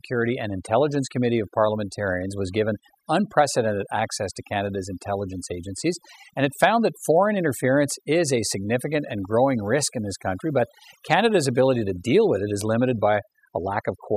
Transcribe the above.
Security and Intelligence Committee of Parliamentarians was given unprecedented access to Canada's intelligence agencies, and it found that foreign interference is a significant and growing risk in this country, but Canada's ability to deal with it is limited by a lack of